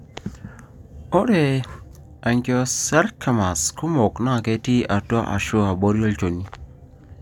ore angiosarcomas kumok na ketii atua ashu abori olchoni.